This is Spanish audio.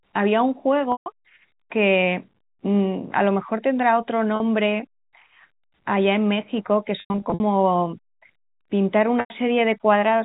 había un juego que mm, a lo mejor tendrá otro nombre allá en México, que son como pintar una serie de cuadrados.